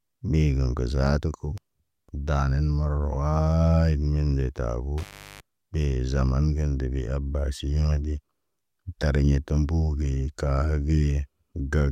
Mii gaŋg gazaa tə ko, daanan marawaayit min de tabo. Ɗe zaman gen debe abasii na di. Tariɲa mbuu ge kaa ge, gag